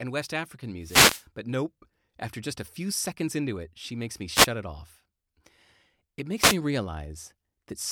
and West African music, but nope. After just a few seconds into it, she makes me shut it off. It makes me realize that